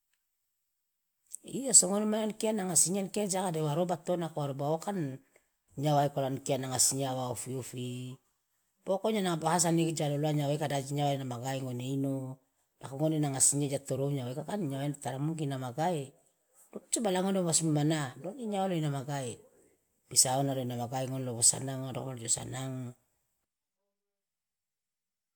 Iya so ngone mane ankia nanga singia kan jaga de wa roba to nako wa roba uwa kan nyawa eko la ankia nanga sinyia wa ofi- ofi pokonya nanga bahasa nege ja loloa nyawa ika de aje nyawa ina magae ngone ino nako ngone nanga sinyia ja torou nyawa ika kan nyawa tara mungkin ina magae cobala ngone womasmomana done nyawa lo ina magae bisa ona lo ina magae ngone lo wo sanang ona lo jo sanang.